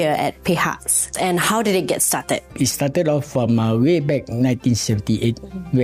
at PHAX and how did it get started? It started off from uh, way back 1978